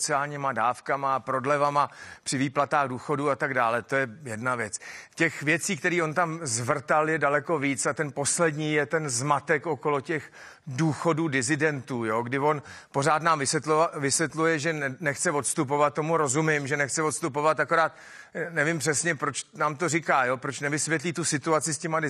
sociálníma dávkama, prodlevama při výplatách důchodu a tak dále. To je jedna věc. Těch věcí, které on tam zvrtal, je daleko víc a ten poslední je ten zmatek okolo těch důchodu dizidentů, jo? kdy on pořád nám vysvětluje, že nechce odstupovat, tomu rozumím, že nechce odstupovat, akorát eh, nevím přesně, proč nám to říká, jo? proč nevysvětlí tu situaci s těma